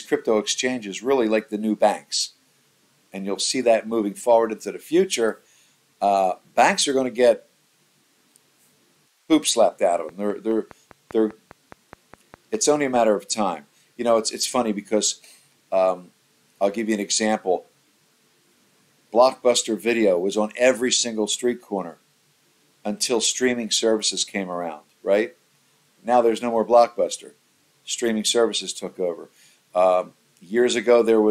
crypto exchanges, really like the new banks. And you'll see that moving forward into the future. Uh, banks are going to get poop slapped out of them. They're, they're, they're it's only a matter of time. You know, it's it's funny because um, I'll give you an example. Blockbuster Video was on every single street corner until streaming services came around, right? Now there's no more Blockbuster. Streaming services took over. Um, years ago, there